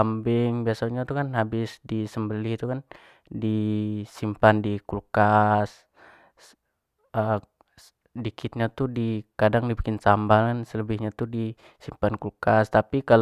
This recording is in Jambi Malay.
kambing biaso nyo kan kalua habis di semebelih itu kan di simpan di kulkas sedikit nyo tu kadang di bikin sambal selebih nyo tu kan di simpan di kulkas